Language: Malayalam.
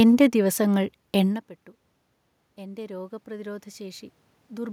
എന്‍റെ ദിവസങ്ങൾ എണ്ണപ്പെട്ടു. എന്‍റെ രോഗപ്രതിരോധ ശേഷി